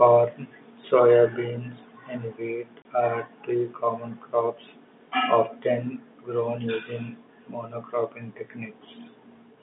Corn, soybeans, and wheat are three common crops often grown using monocropping techniques.